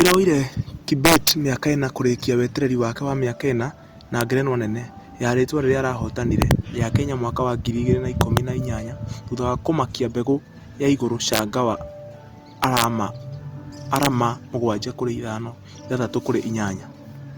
Ĩroire kibet mĩaka ĩna kŭrĩkia wĩtereri wake wa mĩaka ĩna wa ngerenwa nene .....ya rĩtwa rĩrĩa arahotanire ...ya kenya mwaka wa ngiri igĩrĩ na ikũmi na inyanya thutha wa kũmakia mbegũ ya igũrũ changawa arama mũgwaja kũrĩ ithano, ithathatũ kũrĩ inya.